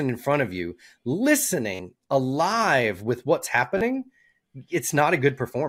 in front of you, listening alive with what's happening, it's not a good performance.